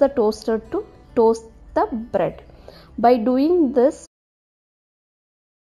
the toaster to toast the bread. By doing this bread becomes